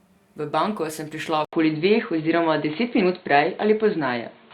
V banko sem prišla okoli dveh oziroma deset minut prej ali pozneje.